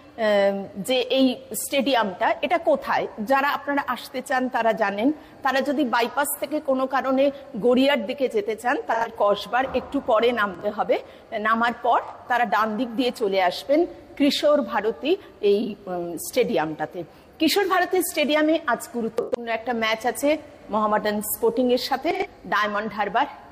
যে এই স্টেডিয়ামটা এটা কোথায় যারা আপনারা আসতে চান তারা জানেন তারা যদি বাইপাস থেকে কোনো কারণে গড়িয়ার দিকে যেতে চান তাদের কসবার একটু পরে নামতে হবে নামার পর তারা ডান দিক দিয়ে চলে আসবেন কৃশোর ভারতী এই স্টেডিয়ামটাতে কিশোর ভারতের স্টেডিয়ামে আজ গুরুত্বপূর্ণ একটা ম্যাচ আছে মোহামেডান স্পোর্টিংয়ের সাথে ডায়মন্ড হারবার